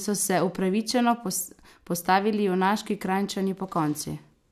so se upravičeno postavili junaški Kranjčani pokonci!